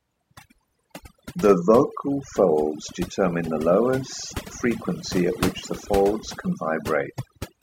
The vocal folds determine the lowest frequency at which the folds can vibrate.